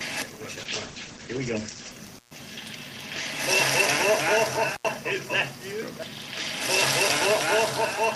Here we go. that beautiful?